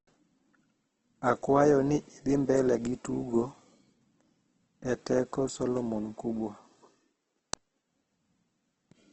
akwayo ni idhi mbele gi tugo e teko solomon mkubwa